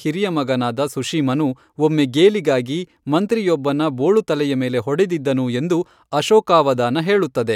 ಹಿರಿಯ ಮಗನಾದ ಸುಶೀಮನು ಒಮ್ಮೆ ಗೇಲಿಗಾಗಿ ಮಂತ್ರಿಯೊಬ್ಬನ ಬೋಳು ತಲೆಯ ಮೇಲೆ ಹೊಡೆದಿದ್ದನು ಎಂದು ಅಶೋಕಾವದಾನ ಹೇಳುತ್ತದೆ.